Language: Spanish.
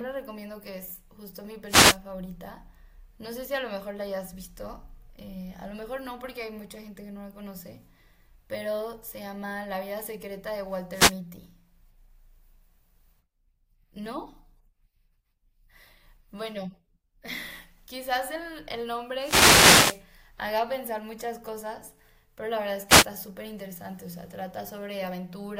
recomiendo que es justo mi película favorita. No sé si a lo mejor la hayas visto, eh, a lo mejor no porque hay mucha gente que no la conoce, pero se llama La vida secreta de Walter Mitty. ¿No? Bueno, Quizás el, el nombre como que haga pensar muchas cosas, pero la verdad es que está súper interesante, o sea, trata sobre aventuras,